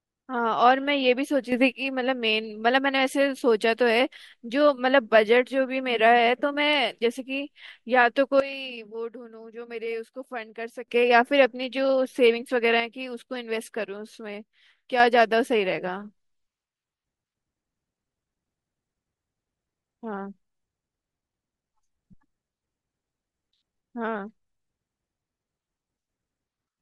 हाँ और मैं ये भी सोची थी कि मतलब मेन मतलब मैंने ऐसे सोचा तो है जो मतलब बजट जो भी मेरा है तो मैं जैसे कि या तो कोई वो ढूंढूं जो मेरे उसको फंड कर सके या फिर अपनी जो सेविंग्स वगैरह है कि उसको इन्वेस्ट करूं उसमें क्या ज्यादा सही रहेगा हाँ हाँ